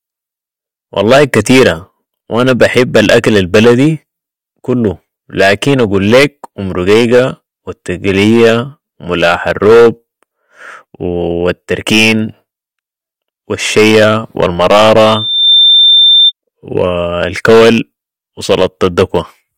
والله كتيرة و انا بحب الاكل البلدي كلو لكن اقول ليك ام رقيقة و التقلية و ملاح الروب و التركين و الشية و المرارة و الكول و سلطة الدكوه